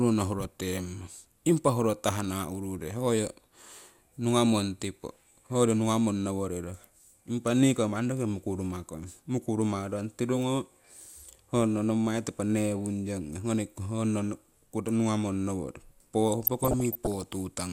noruno hurotemmong. Impa hurotahna urure hoyo nungamong tipo hoyo nugamong nowiriroki impa niiko roki manni mukurumakong mukurumarong tirungo honno nommai tipo newungyongo honno ngugamong noworii pokong mii potu tangah